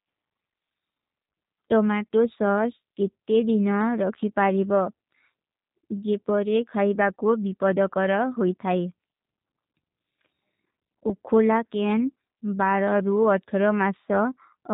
ଟୋମାଟୋ ସର୍ସ କିତ୍ତେ ଦିନା ରଖୀ ପାରୀବା, ଜେ ପରେ ଖାଈବା କୋ ବିପଦକର ହୋଈ ଥାଈ। ଉଖୋଲା କେନ ବାରାରୂ ଅଠର ମାସା